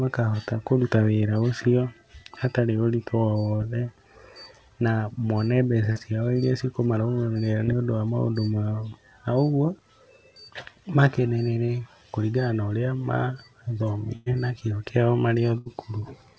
makhota kũruta wĩra ũcio hatarĩ ũritũ o wothe na mone mbeca ciao iria cikũmarũgamĩrĩra nĩ ũndũ wa maũndũ mao. Na ũguo makenerere kũringana na urĩa mathomire na kĩo kĩao marĩ o thukuru.